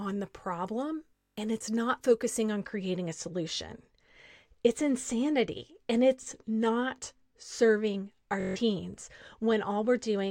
on the problem and it's not focusing on creating a solution. It's insanity and it's not serving our teens when all we're doing